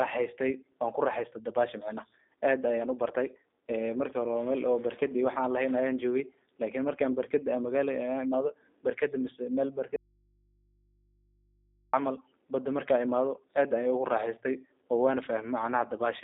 ilaaliya inay ka baxaan.